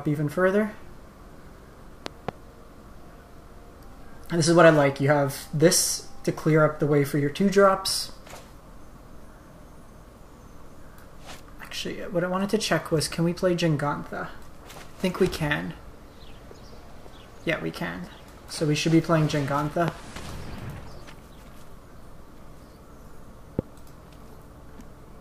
even further. And this is what I like. You have this to clear up the way for your two drops. Actually, what I wanted to check was, can we play Jegantha? I think we can. Yeah, we can. So we should be playing Jegantha.